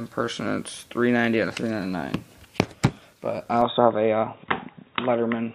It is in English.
in person. It's 390 out of 399. But I also have a uh, Letterman